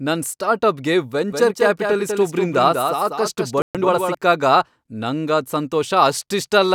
ನನ್ ಸ್ಟಾರ್ಟ್ಅಪ್ಗೆ venture capitalist ಒಬ್ರಿಂದ ಸಾಕಷ್ಟ್ ಬಂಡ್ವಾಳ ಸಿಕ್ಕಾಗ ನಂಗಾದ್ ಸಂತೋಷ ಅಷ್ಟಿಷ್ಟಲ್ಲ.